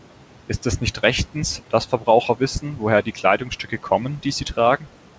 Ist es nicht rechtens, dass Verbraucher wissen, woher die Kleidungsstücke kommen, die sie tragen?